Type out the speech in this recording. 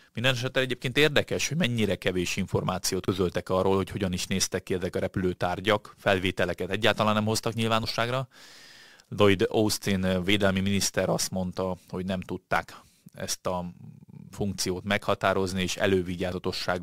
Minden esetre egyébként érdekes, hogy mennyire kevés információt közöltek arról, hogy hogyan is néztek ki ezek a repülőtárgyak, felvételeket egyáltalán nem hoztak nyilvánosságra. Lloyd Austin védelmi miniszter azt mondta, hogy nem tudták, ezt a funkciót meghatározni, és elővigyázatosságból